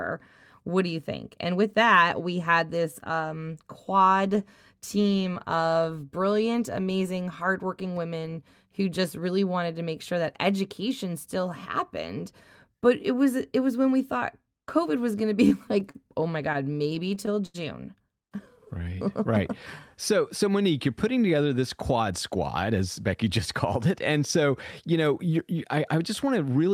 what do you think? And with that, we had this um, quad team of brilliant, amazing, hardworking women who just really wanted to make sure that education still happened. But it was it was when we thought COVID was going to be like, oh my God, maybe till June right right so so monique you're putting together this quad squad as becky just called it and so you know you, you, I, I just want to really